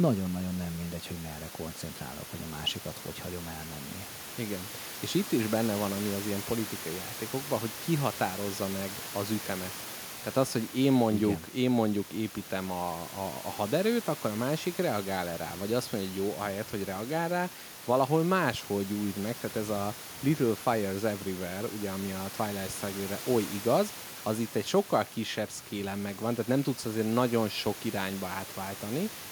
nagyon-nagyon nem mindegy, hogy merre koncentrálok, hogy a másikat hogy hagyom elmenni. Igen. És itt is benne van, ami az ilyen politikai játékokban, hogy kihatározza meg az ütemet. Tehát az, hogy én mondjuk, Igen. én mondjuk építem a, a, a haderőt, akkor a másik reagál -e rá, vagy azt mondja, hogy jó, ahelyett, hogy reagál rá, valahol máshol gyújt meg, tehát ez a Little Fires Everywhere, ugye, ami a Twilight Struggle-re oly igaz, az itt egy sokkal kisebb szkélen megvan, tehát nem tudsz azért nagyon sok irányba átváltani,